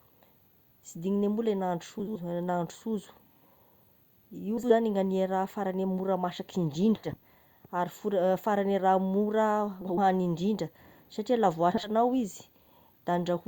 sy dian'ny amboa ilay mahandro nahandro sozo, nahandro sozo, io zany gnagny e raha faragne mora masaky indrindra ary fora- faragne raha mora hoagny indrindra, satria la voasanao izy da andrahoinao